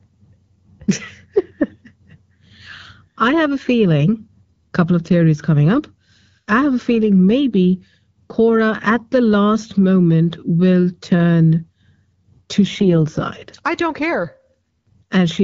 I have a feeling, couple of theories coming up, I have a feeling maybe Cora at the last moment will turn to shield side. I don't care. And she